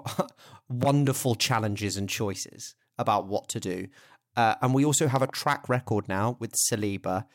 what wonderful challenges and choices about what to do. Uh, and we also have a track record now with Saliba